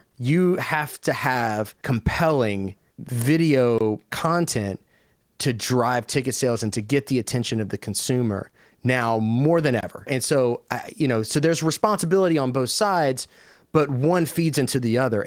You have to have compelling video content to drive ticket sales and to get the attention of the consumer now more than ever. And so, you know, so there's responsibility on both sides, but one feeds into the other.